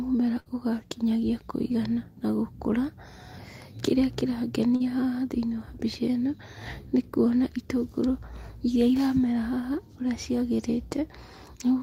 mũmera ũgakinyagia kũigana na gũkũra. Kĩrĩa kĩrangenia haha thĩiniĩ wa mbica ĩno, nĩ kuona itũngũrũ iria iramera haha ũrĩa ciagĩrĩte nĩ